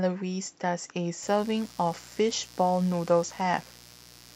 Calories Does A Serving of Fish Ball Noodles Have